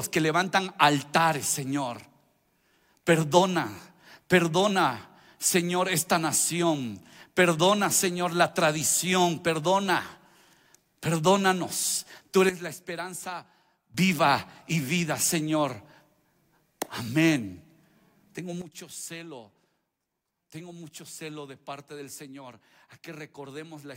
que levantan altares, Señor. Perdona, perdona, Señor, esta nación. Perdona, Señor, la tradición. Perdona, perdónanos. Tú eres la esperanza viva y vida, Señor. Amén. Tengo mucho celo tengo mucho celo de parte del Señor a que recordemos la